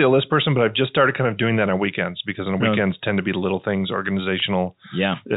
a list person, but I've just started kind of doing that on weekends because on oh. weekends tend to be little things, organizational, yeah, uh,